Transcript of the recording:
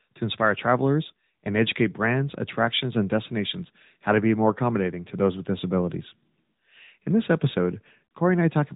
to inspire travelers and educate brands, attractions, and destinations how to be more accommodating to those with disabilities. In this episode, Cory and I talk